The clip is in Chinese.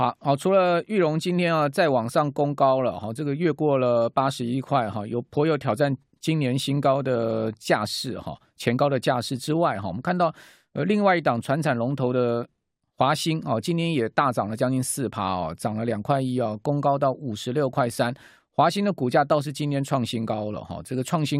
花。好，除了玉龙今天啊在网上攻高了，哈，这个越过了八十一块哈，有颇有挑战今年新高的架势哈，前高的架势之外哈，我们看到呃另外一档船产龙头的华兴哦，今天也大涨了将近四趴哦，涨了两块一哦，攻高到五十六块三。华兴的股价倒是今天创新高了哈，这个创新